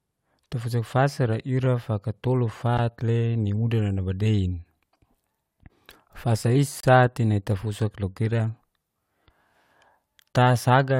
tafusukfasara ira fakatolo, fat'le niuda nanabadein, fasaissa'ti nai tafusuak loka ira. Ta'sagalitawe